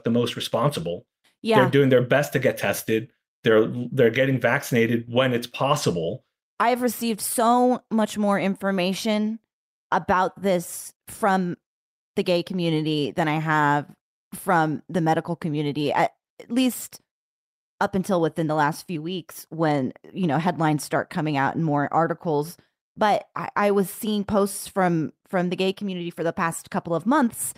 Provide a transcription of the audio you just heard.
the most responsible. Yeah. They're doing their best to get tested. They're they're getting vaccinated when it's possible. I've received so much more information about this from the gay community than I have from the medical community, at least up until within the last few weeks when, you know, headlines start coming out and more articles. But I, I was seeing posts from from the gay community for the past couple of months,